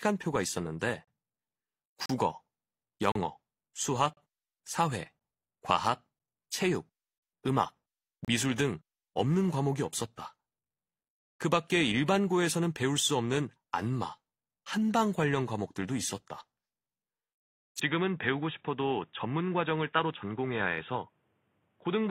시간표가 있었는데 국어, 영어, 수학, 사회, 과학, 체육, 음악, 미술 등 없는 과목이 없었다. 그 밖에 일반고에서는 배울 수 없는 안마, 한방 관련 과목들도 있었다. 지금은 배우고 싶어도 전문 과정을 따로 전공해야 해서